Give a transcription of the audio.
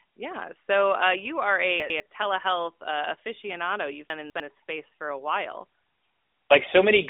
Yeah. So uh, you are a telehealth uh, aficionado. You've been in this space for a while. Like so many